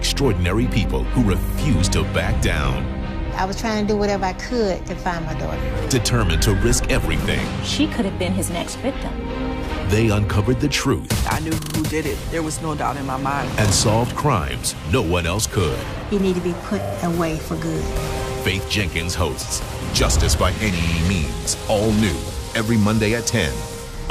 extraordinary people who refuse to back down. I was trying to do whatever I could to find my daughter. Determined to risk everything. She could have been his next victim. They uncovered the truth. I knew who did it. There was no doubt in my mind. And solved crimes no one else could. You need to be put away for good. Faith Jenkins hosts Justice by Any Means, all new, every Monday at 10